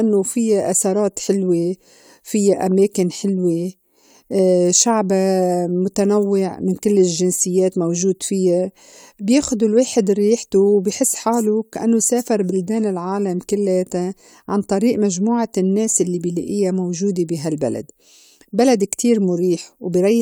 لإنّو فيّا آثارات حلوى، فيّا أماكن حلوى. شعبا مُتنوّع من كل الجنسيّات موجود فيا بياخُد الواحد رياحته وبي حس حالو كأنو سافر بلدان العالم كلّياتا عن طريئ مجموعة النّاس الّي بي لائيا موجودة بي هالبلد. بلد كتير مُريح وبي ريّح